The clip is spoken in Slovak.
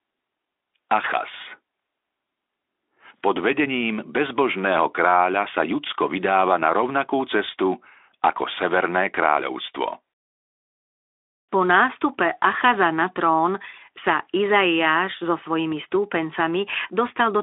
Achas Pod vedením bezbožného kráľa sa Judsko vydáva na rovnakú cestu ako Severné kráľovstvo. Po nástupe Achaza na trón sa Izaiáš so svojimi stúpencami dostal do